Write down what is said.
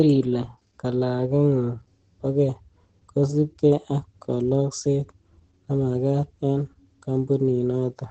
ile kalageng'ung bo ge, kosiibige ak kolosket nemakat en kompuninoton.